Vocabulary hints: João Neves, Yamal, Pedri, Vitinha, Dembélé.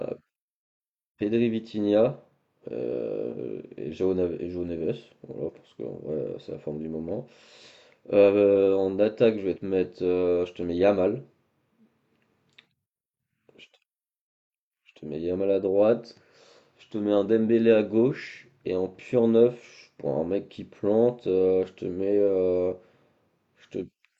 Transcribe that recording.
Pedri Vitinha euh, et João Nave- et João Neves. Voilà, parce que voilà, c'est la forme du moment. Euh, en attaque, je vais te mettre. euh, je te mets Yamal. Je te, je te mets Yamal à droite. Je te mets un Dembélé à gauche. Et en pur neuf, pour un mec qui plante, euh, je te mets. euh, je te,